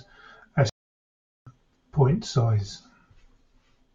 at point size.